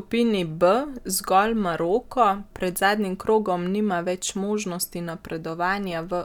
skupini B zgolj Maroko pred zadnjim krogom nima več možnosti napredovanja v